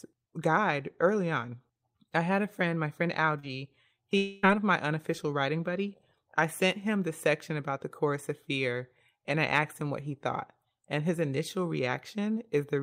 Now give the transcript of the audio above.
guide early on. I had a friend, my friend Algie, he kind of my unofficial writing buddy. I sent him the section about the chorus of fear and I asked him what he thought. And his initial reaction is the